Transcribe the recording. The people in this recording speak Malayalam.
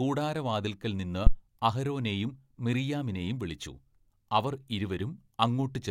കൂടാരവാതിൽക്കൽ നിന്ന് അഹരോനെയും മിർയ്യാമിനെയും വിളിച്ചു, അവർ ഇരുവരും അങ്ങോട്ടു